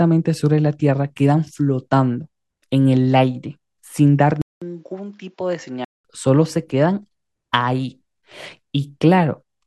sobre la Tierra, quedan flotando en el aire, sin dar ningún tipo de señal, solo se quedan ahí y claro,